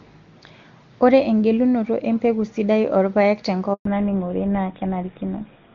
Ore engelunoto empeku sidai oorpaek tenkop naning'ore naa kenarikino.